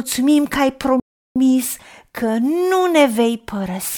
mulțumim că ai promis că nu ne vei părăsi.